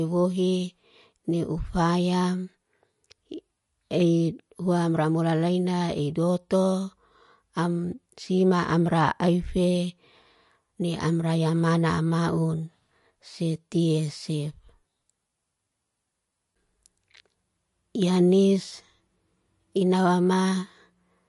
wuhi ni ufayam. huam ramuralayna edo'to. Am sima amra'aife ni amra'a yamana'a maun. Seti esif. Yanis inawama